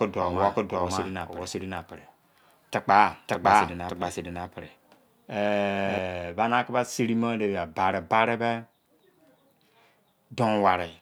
a owou ki dou ma owou seri ni a pri tikpa a tikpa seri ni a pri eh bani aki ba seri de ya bari bari be don-wari